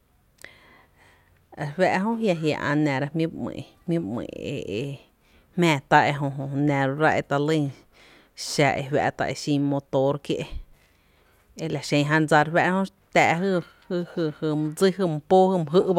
re fáá’ra jö e jia’ ä’ nára jmí’ jmí’ ba ‘mý’n jmⱥⱥ ta ejö, nⱥ ro rá xa e fⱥ’tá’ e xin motor kié’ e la xen jan dsa re fⱥⱥ’ra jö, tⱥⱥ’ jy my dsí, jy my póó jy mý jý’